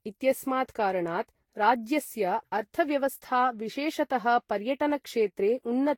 इत्यस्मात् कारणात्, राज्यस्य अर्थव्यवस्था विशेषतः पर्यटन क्षेत्रे